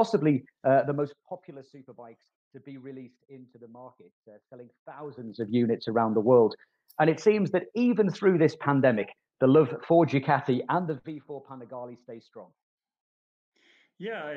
possibly uh, the most popular superbikes to be released into the market, uh, selling thousands of units around the world. And it seems that even through this pandemic, the love for Ducati and the V4 Panigale stays strong. Yeah,